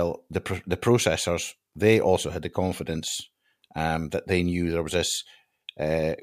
well, the the processors they also had the confidence um, that they knew there was this uh,